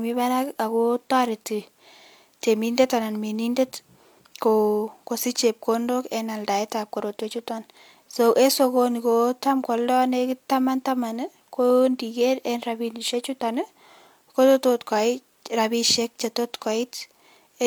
nemi parak akoo toreti temindet anan minindet kosich chepkondok en aldaetab korotwechuto so en sokoni kotam kwoldo nekit taman taman koo ndiker en rapinisie chuto kotot koit rapisiek chetotkoit